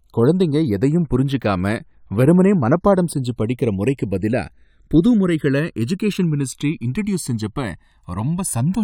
குழந்தைங்க எதையும் புரிஞ்சுக்காம வெறுமனே மனப்பாடம் செஞ்சு படிக்கிற முறைக்கு பதிலா புது முறைகள எடுகேஷன் மினிஸ்ட்ரி இன்ட்ரடியூஸ் செஞ்சப்ப ரொம்ப சந்தோஷமா